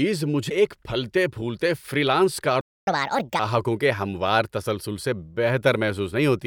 چیز مجھے ایک پھلتے پھولتے فری لانس کاروبار اور گاہکوں کے ہموار تسلسل سے بہتر محسوس نہیں ہوتی۔